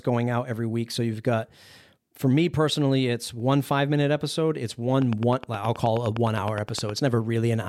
going out every week. So you've got, for me personally, it's one five minute episode. It's one one I'll call a one hour episode. It's never really an